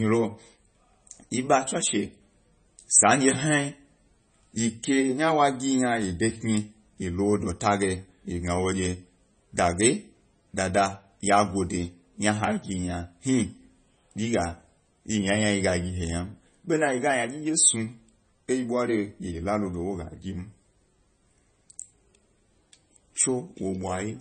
Tugnilo yi ḃa tswashe sandye hna, yi ke kni yna dye wo gi yna yi lo wo dotage, yi gnaw o dye dada ya gode yna ha gi yna hni, yi ynayna he ga gi ha yna be na yi ga ynadyi snu ha ga dyim. Tso wo ḃwa ye